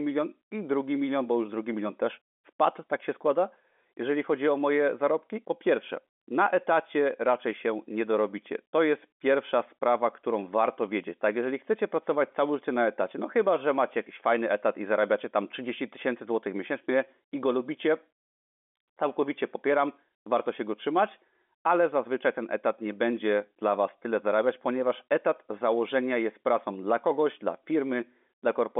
milion i drugi milion, bo już drugi milion też wpadł, tak się składa jeżeli chodzi o moje zarobki? Po pierwsze, na etacie raczej się nie dorobicie. To jest pierwsza sprawa, którą warto wiedzieć. Tak, jeżeli chcecie pracować całe życie na etacie, no chyba, że macie jakiś fajny etat i zarabiacie tam 30 tysięcy złotych miesięcznie i go lubicie, całkowicie popieram, warto się go trzymać, ale zazwyczaj ten etat nie będzie dla Was tyle zarabiać, ponieważ etat założenia jest pracą dla kogoś, dla firmy, dla